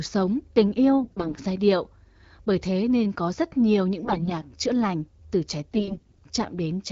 sống, tình yêu bằng giai điệu. Bởi thế nên có rất nhiều những bản nhạc chữa lành từ trái tim, chạm đến trái